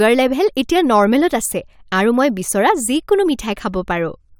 Level এতিয়া নৰ্মেলত আছে আৰু মই বিচৰা যিকোনো মিঠাই খাব পাৰোঁ।